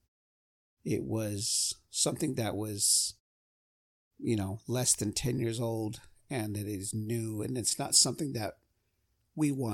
It was something that was, you know, less than ten years old, and that it is new, and it's not something that we want